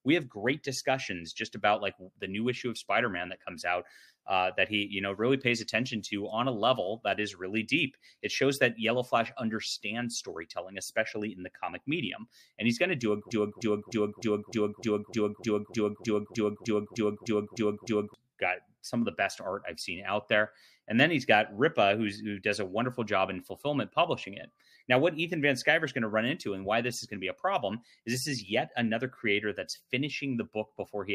We have great discussions just about like the new issue of Spider Man that comes out uh, that he you know really pays attention to on a level that is really deep. It shows that Yellow Flash understands storytelling, especially in the comic medium, and he's going to do a great got some of the best art I've seen out there. And then he's got Rippa, who does a wonderful job in fulfillment publishing it. Now, what Ethan Van Sciver is going to run into and why this is going to be a problem is this is yet another creator that's finishing the book before he